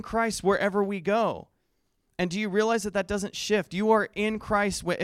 Christ wherever we go. And do you realize that that doesn't shift? You are in Christ at